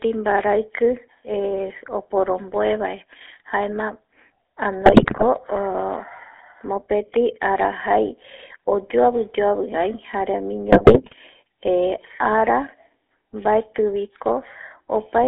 baraiki eh oporonbue vae hjaema onoiko mopeti arajsi oyuabi yuabi ai jaeramiño bi eh ara baeti biko opaete